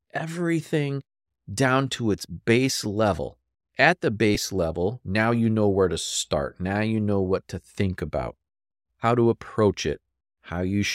everything down to its base level. At the base level, now you know where to start. Now you know what to think about, how to approach it, how you